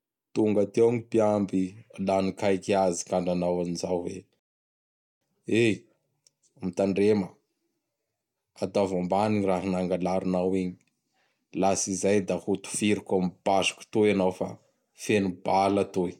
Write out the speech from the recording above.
Tonga teo gny mpiamby la nikaiky azy ka nanao an zao hoe, Eh! Mitandrema, ataovy ambany gn raha nangalarinao igny. Laha tsy izay da ho tifiriko am basiko toy hanao fa feno bala toy.